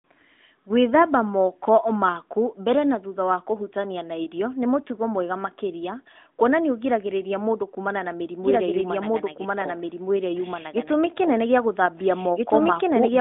Gwĩthamba moko maku mbere na thutha wa kũhutania na irio, nĩ mũtugo mwega makĩria kuona nĩ ũgiragĩrĩria mũndũ kuumana na mĩrimũ ĩrĩa yumanaga na gĩko. Gĩtũmi kĩnene gĩa gũthambia moko maku